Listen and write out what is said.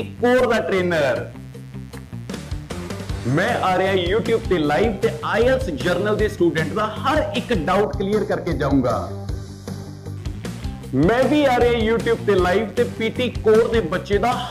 core ਦਾ trainer ਮੈਂ ਆ ਰਿਹਾ YouTube ਤੇ ਲਾਈਵ ਤੇ ਆਇਲਸ ਜਰਨਲ ਦੇ ਸਟੂਡੈਂਟ ਦਾ ਹਰ ਇੱਕ ਡਾਊਟ ਕਲੀਅਰ ਕਰਕੇ ਜਾਊਂਗਾ ਮੈਂ ਵੀ ਆ ਰਿਹਾ YouTube ਤੇ ਲਾਈਵ ਤੇ ਪੀਟੀ ਕੋਰ ਦੇ ਬੱਚੇ ਦਾ